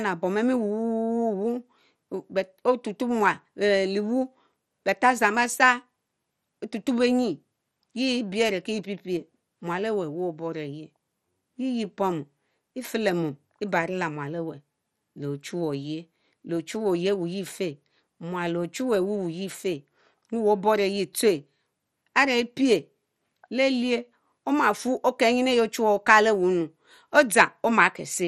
bom behh mi whu̇u̇, whu̇u̇ whu̇u̇ otutub mual é léwhu beé thonsand beéh sarri ótutob benyi yie eéh biéé aré ki ééh-pi-pierr., Mu̇al eehwherẽ wherẽ oborẽ yéé, yiyie pommu̇ ifelemum ebaro le Mual eehwheré le-ochmweh óyié Owehhyi efehh, mual léh ochmweh who yea fehh whu̇ whéré oborééh yéhh tsueh àre Epié lecieh Oma-furr Okelnyin eyehh ochuwe Okaleeh wherē Emin Odzang oma késé